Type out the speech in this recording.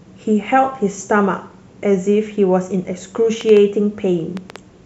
he held his stomach as if he was in excruciating pain